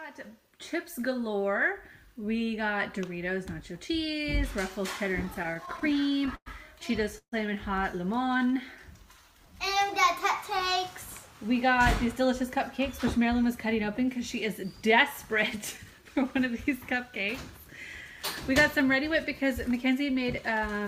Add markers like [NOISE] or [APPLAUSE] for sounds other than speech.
Got chips galore. We got Doritos nacho cheese, Ruffles cheddar and sour cream, Cheetos flaming hot lemon, that cupcakes. We got these delicious cupcakes, which Marilyn was cutting open because she is desperate [LAUGHS] for one of these cupcakes. We got some Reddi-wip because Mackenzie made um,